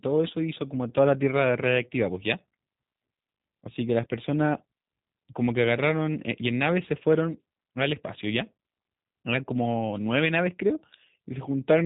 todo eso hizo como toda la Tierra radiactiva, pues ya. Así que las personas como que agarraron eh, y en naves se fueron al espacio, ¿ya? Eran como nueve naves, creo, y se juntaron